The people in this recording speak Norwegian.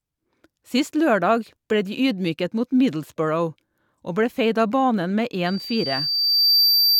Sist lørdag ble de ydmyket mot Middlesbrough, og ble feid av banen med 1-4.